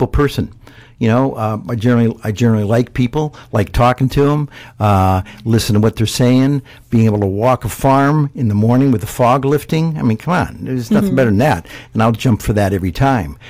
person. You know, uh, I generally I generally like people, like talking to them, uh, listen to what they're saying, being able to walk a farm in the morning with the fog lifting. I mean, come on, there's nothing mm-hmm. better than that. And I'll jump for that every time.